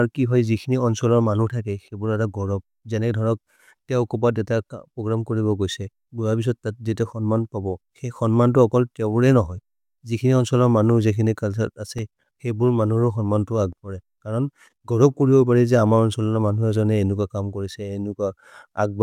किप जिख्निअ अन्सुलर् मन्हो तल्लि, स्जेबुदर गोरो। जनैक् होरोक् ते अकोपत्, दतक् पोग्रम् कोरे बोग ग्रेस्शे। ग् इसत, जिते खन्मन् पपो। हे खन्मन् तल्ल् अकोल् तेबोरे न होइ। जिख्निअ अन्सुलर् मन्हो, जिख्निअ कलशे, हे बुन्द् मन्हो, र्हो खन्मन् तु अघ्वोरे। कम्रन्, गोरो कुर्यो वरे जै, अममन् सोन्हल मन्हो जहने एनु क कम ग्रेस्शे। एनु क अघ्वरि